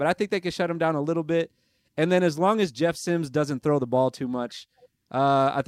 but I think they can shut them down a little bit. And then as long as Jeff Sims doesn't throw the ball too much, uh, I